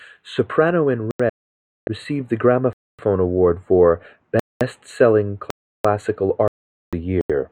"Soprano in Red" received the Gramophone Award for "Best-selling Classical the Year".